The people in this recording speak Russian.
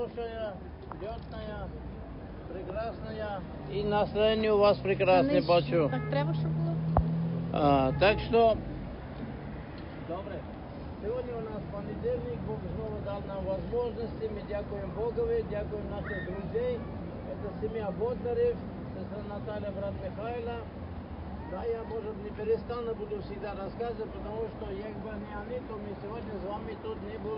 хорошая, летная, прекрасная. И настроение у вас прекрасное, бачу. Так треба, щоб було. А, так что. добре. Сегодня у нас понедельник, Бог снова дал нам можливості. Ми дякуємо Богові, дякуємо наших друзей. Це сім'я Боднарів, сестра Наталя, брат Михайла. Да, я, может, не перестану, буду всегда рассказывать, потому что, як бы не они, то мы сегодня с вами тут не были.